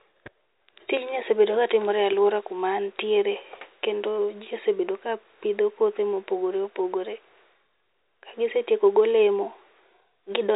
Tijni osebedo katimore e aluora kuma antiere kendo ji osebedo kapidho kothe mopogore opogore. Kagisetieko golemo, gidonjo